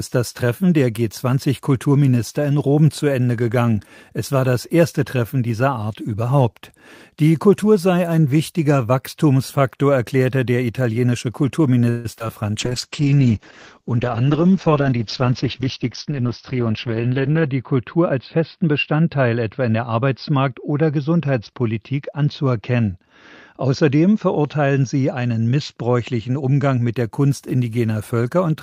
ist das Treffen der G20-Kulturminister in Rom zu Ende gegangen. Es war das erste Treffen dieser Art überhaupt. Die Kultur sei ein wichtiger Wachstumsfaktor, erklärte der italienische Kulturminister Franceschini. Unter anderem fordern die 20 wichtigsten Industrie- und Schwellenländer, die Kultur als festen Bestandteil etwa in der Arbeitsmarkt- oder Gesundheitspolitik anzuerkennen. Außerdem verurteilen sie einen missbräuchlichen Umgang mit der Kunst indigener Völker und